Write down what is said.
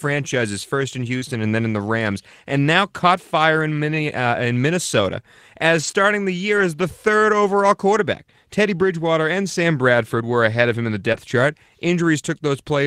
franchises, first in Houston and then in the Rams, and now caught fire in, Mini- uh, in Minnesota as starting the year as the third overall quarterback. Teddy Bridgewater and Sam Bradford were ahead of him in the depth chart. Injuries took those players